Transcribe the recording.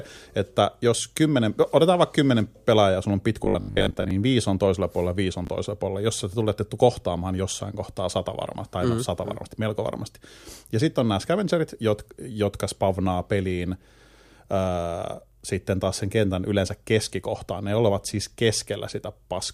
että jos kymmenen, otetaan vaikka kymmenen pelaajaa, sulla on pitkulainen kenttä, niin viisi on toisella puolella, viisi on toisella puolella. Jos sä tulette kohtaamaan jossain kohtaa sata varma, tai mm-hmm. sata varmasti, melko varmasti. Ja sitten on nämä scavengerit, jotka, jotka spavnaa peliin öö, sitten taas sen kentän yleensä keskikohtaan. Ne olevat siis keskellä sitä paskaa.